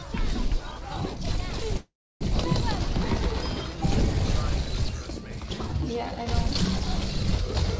Yeah, I